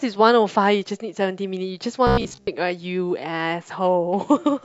it's one O five you just need seventeen minute you just want me to speak right you asshole